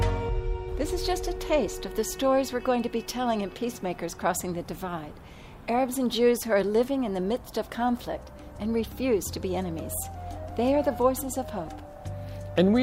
This is just a taste of the stories we're going to be telling in Peacemakers Crossing the Divide Arabs and Jews who are living in the midst of conflict and refuse to be enemies. They are the voices of hope. And we